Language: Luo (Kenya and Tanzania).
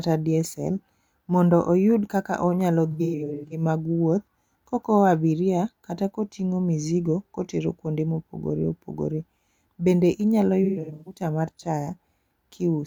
kata diesel mondo oyud kaka onyalo dhi e yorege mag wuoth kokowo abiria kata koting'o mizigo kotero kuonde mopogore opogore. Bende inyalo yudo mauta mar taya kiuso